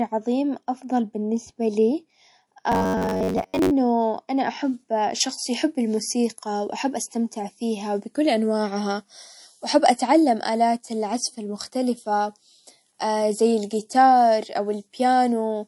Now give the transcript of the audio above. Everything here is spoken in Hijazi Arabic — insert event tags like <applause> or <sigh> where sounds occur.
عظيم افضل بالنسبة لي، <hesitation> لانه انا احب- شخص يحب الموسيقى واحب استمتع فيها وبكل انواعها، واحب اتعلم الات العزف المختلفة <hesitation> زي القيتار او البيانو